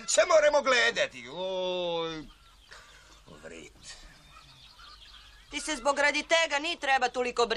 se moramo gledati. Oj, vrit. Ti se zbog radi tega ni treba toliko